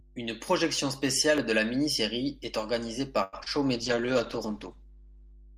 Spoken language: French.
Une projection spéciale de la mini-série est organisée par Shaw Media le à Toronto.